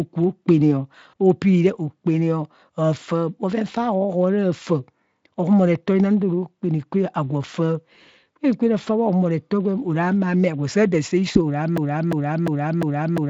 okubho okpano ọ, opiri re okpamo ọ afaa. bhoven fa họọhọọ ara fa, ohumoreto oyina nto ro kwe o agwo a fạạ kwen kwen afaa bho humerato gwem ara ameame agwo saa daa sạạ hizo hora amame